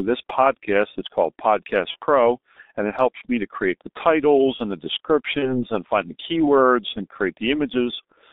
this podcast. It's called Podcast Pro, and it helps me to create the titles and the descriptions and find the keywords and create the images